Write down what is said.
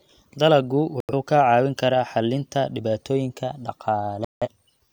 Dalaggu wuxuu kaa caawin karaa xallinta dhibaatooyinka dhaqaale.